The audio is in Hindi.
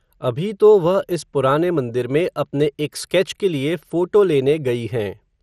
अभी तो वह इस पुराने मंदिर में, अपने एक स्कैच के लिये, फ़ोटो लेने गई हैं